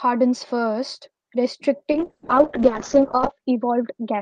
hardens first, restricting out-gassing of evolved